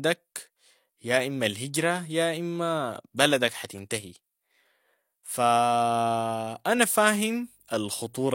عندك يا إما الهجرة يا إما بلدك حتنتهي، فأنا فاهم الخطورة